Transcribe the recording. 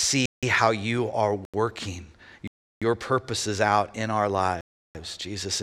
see how you are working your purposes out in our lives, Jesus,